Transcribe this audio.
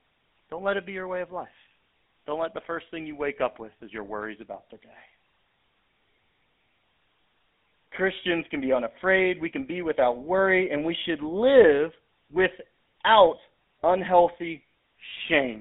Don't let it be your way of life. Don't let the first thing you wake up with is your worries about the day. Christians can be unafraid, we can be without worry, and we should live without unhealthy shame.